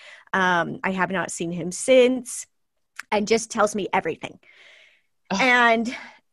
Um, I have not seen him since and just tells me everything. Oh. And,